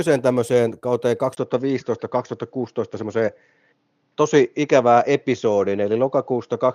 toiseen tämmöiseen kauteen 2015-2016 semmoiseen tosi ikävää episodin, eli lokakuusta